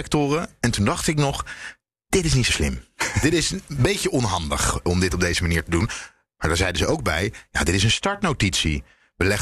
sectoren. En toen dacht ik nog, dit is niet zo slim. dit is een beetje onhandig om dit op deze manier te doen. Maar daar zeiden ze ook bij, ja, dit is een startnotitie. We leggen